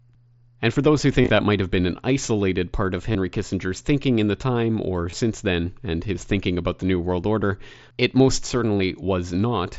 And for those who think that might have been an isolated part of Henry Kissinger's thinking in the time or since then, and his thinking about the New World Order, it most certainly was not.